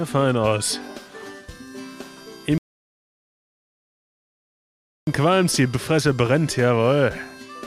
fein aus. Im die Fresse brennt, jawohl.